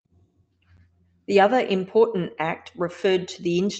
The other important act referred to the